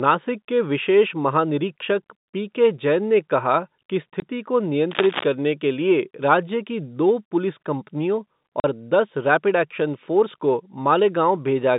नासिक के विशेष महानिरीक्षक पीके जैन ने कहा कि स्थिति को नियंत्रित करने के लिए राज्य की दो पुलिस कंपनियों और दस रैपिड एक्शन फ़ोर्स को मालेगाँव भेजा